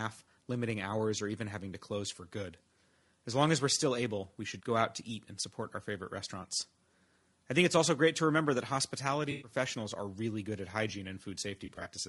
limiting hours, or even having to close for good. As long as we're still able, we should go out to eat and support our favorite restaurants. I think it's also great to remember that hospitality professionals are really good at hygiene and food safety practices.